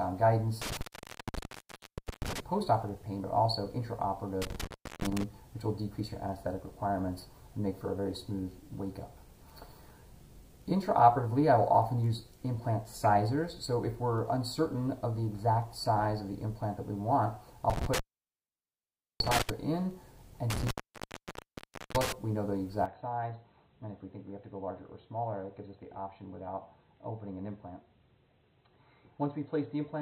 guidance, postoperative pain, but also intraoperative which will decrease your anesthetic requirements and make for a very smooth wake up. Intraoperatively, I will often use implant sizers. So if we're uncertain of the exact size of the implant that we want, I'll in and look, we know the exact size. And if we think we have to go larger or smaller, that gives us the option without opening an implant. Once we place the implant,